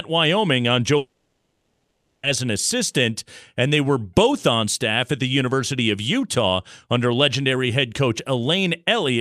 Wyoming on Joe as an assistant, and they were both on staff at the University of Utah under legendary head coach Elaine Elliott